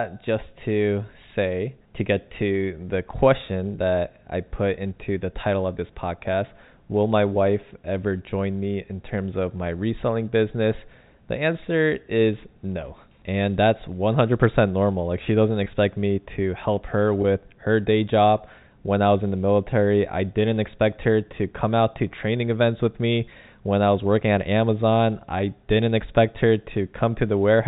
just to say, to get to the question that I put into the title of this podcast Will my wife ever join me in terms of my reselling business? The answer is no. And that's 100% normal. Like, she doesn't expect me to help her with her day job. When I was in the military, I didn't expect her to come out to training events with me. When I was working at Amazon, I didn't expect her to come to the